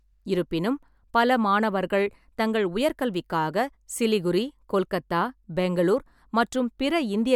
இருப்பினும், பல மாணவர்கள் தங்கள் உயர்கல்விக்காக சிலிகுரி, கொல்கத்தா, பெங்களூர் மற்றும் பிற இந்திய